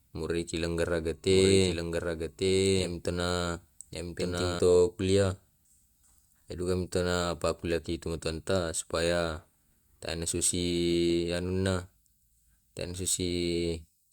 mureiki na garagga tei, yamta na penting to kuliah. Den dukaka na pa kulliakki tomatoanta supaya tan ana susi anna tan susi